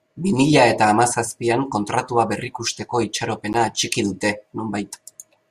Bi mila eta hamazazpian Kontratua berrikusteko itxaropena atxiki dute, nonbait.